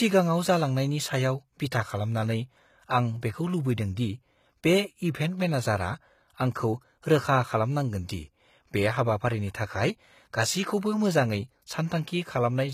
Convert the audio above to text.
सिगाङाव जालांनायनि सायाव बिथा खालामनानै आं बेखौ लुबैदों दि बे इभेन्ट मेनेजारआ आंखौ रोखा खालामनांगोन दि बे हाबाफारिनि थाखाय गासिखौबो मोजाङै सानथांखि खालामनाय